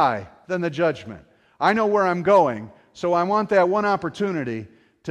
die, then the judgment. I know where I'm going, so I want that one opportunity to